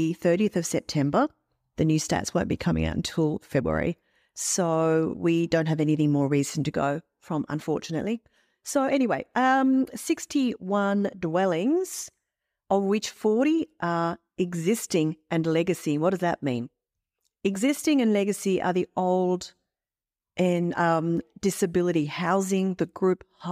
the 30th of September. The new stats won't be coming out until February. So we don't have anything more recent to go from, unfortunately. So, anyway, um, 61 dwellings, of which 40 are existing and legacy. What does that mean? Existing and legacy are the old and um, disability housing, the group